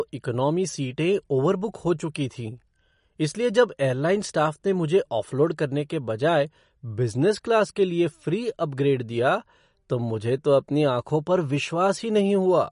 Economy सीटें overbook हो चुकी थीं, इसलिए जब एयरलाइन स्टाफ़ ने मुझे ऑफ़लोड करने के बजाय बिज़नेस क्लास के लिए फ़्री अपग्रेड दिया, तो मुझे तो अपनी आँखों पर विश्वास ही नहीं हुआ।